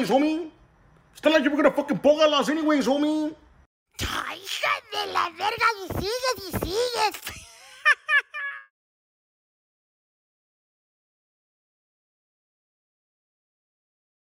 homie. It's not like you were gonna fucking boga laws anyways, homie. Hija de la verga, y sigues, y sigues. Man, fuck it, Jimito. Man, this is still has a fucking nerve. I mean, order